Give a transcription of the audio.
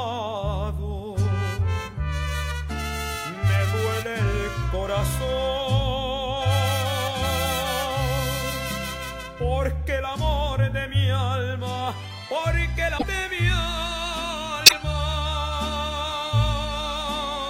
el amor de mi alma, porque el de mi alma